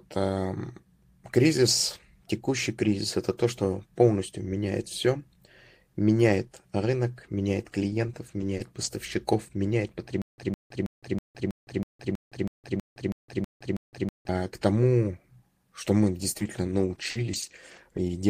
э, кризис, текущий кризис, это то, что полностью меняет все. Меняет рынок, меняет клиентов, меняет поставщиков, меняет потребительскую э, к тому, что мы действительно научились и